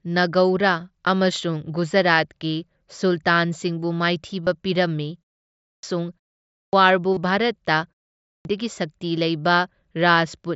ꯅꯥꯒꯧꯔ ꯑꯃꯁꯨꯡ ꯒꯨꯖꯔꯥꯠꯀꯤ ꯁꯨꯜꯇꯥꯟꯁꯤꯡꯕꯨ ꯃꯥꯏꯊꯤꯕ ꯄꯤꯔꯝꯃꯤ ꯑꯃꯁꯨꯡ ꯃꯦꯋꯥꯔꯕꯨ ꯚꯥꯔꯠꯇ ꯈ꯭ꯋꯥꯏꯗꯒꯤ ꯁꯛꯇꯤ ꯂꯩꯕ ꯔꯥꯖꯄꯨꯠ